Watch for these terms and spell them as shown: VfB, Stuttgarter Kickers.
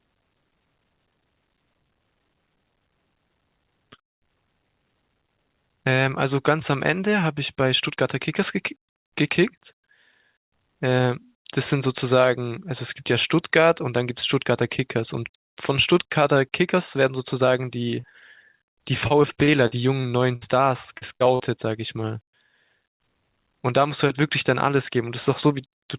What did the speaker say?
Ähm, also ganz am Ende habe ich bei Stuttgarter Kickers geki- gekickt. Ähm, das sind sozusagen, also es gibt ja Stuttgart und dann gibt es Stuttgarter Kickers. Und von Stuttgarter Kickers werden sozusagen die, die VfBler, die jungen neuen Stars, gescoutet, sag ich mal. Und da musst du halt wirklich dann alles geben. Und das ist doch so, wie du